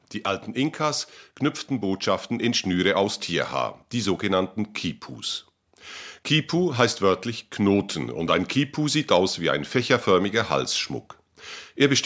Die alten Inkas knüpften Botschaften in Schnüre aus Tierhaar, die sogenannten Kipus. Kipu heißt wörtlich Knoten und ein Kipu sieht aus wie ein fächerförmiger Halsschmuck. Er besteht